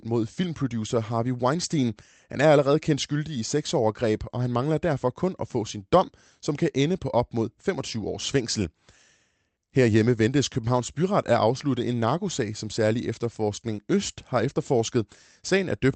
mod filmproducer Harvey Weinstein. Han er allerede kendt skyldig i overgreb, og han mangler derfor kun at få sin dom, som kan ende på op mod 25 års fængsel. Herhjemme ventes Københavns Byret at afslutte en narkosag, som særlig efterforskning Øst har efterforsket. Sagen er døbt